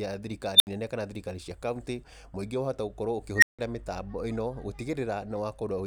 cia thirikari nene kana thirikari cia kaũntĩ, mũingĩ wahota gũkoragwo ũkĩhũthagĩra mĩtambo ĩno gũtigĩrĩra nĩ wakorwo